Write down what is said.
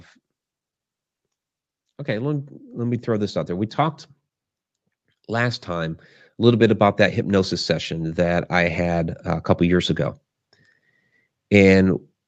Okay, let, let me throw this out there. We talked last time a little bit about that hypnosis session that I had a couple years ago. And